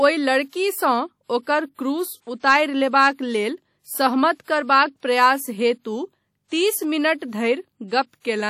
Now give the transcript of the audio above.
ओहि लड़कीसँ ओकर क्रूस उतारि लेबाक लेल सहमत करबाक प्रयास हेतु तीस मिनट धरि गप